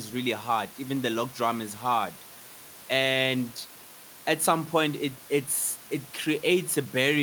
is really hard even the log drum is hard and at some point it it's it creates a barrier